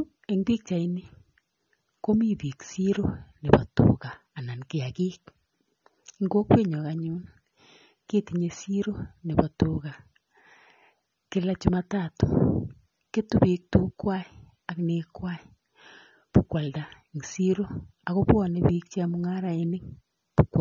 eng pikchaini komi piik siro nebo tuga anan kiagik, eng kokwenyo anyun ketinye siro nebo tuga kila jumatatu, ketu piik tugwai ak negwai bo kwalda eng siro, ak kobwone piik chemungarainik bo